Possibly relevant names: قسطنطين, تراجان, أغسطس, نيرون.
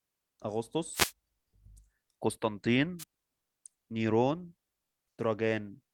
أغسطس قسطنطين نيرون تراجان